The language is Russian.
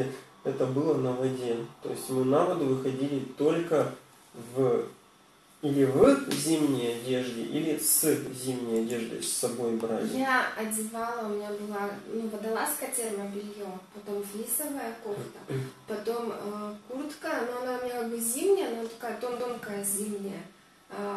это было на воде. То есть мы на воду выходили только в или в зимней одежде, или с зимней одеждой с собой брали? Я одевала, у меня была ну, водолазка термобелье, потом флисовая кофта, потом э, куртка, но она у меня как бы зимняя, но такая тонкая зимняя. А,